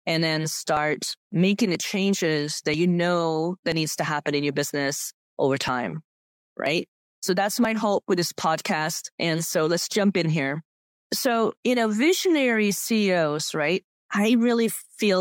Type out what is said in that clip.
and then start making the changes that you know that needs to happen in your business over time, right? So that's my hope with this podcast. And so let's jump in here. So, you know, visionary CEOs, right? I really feel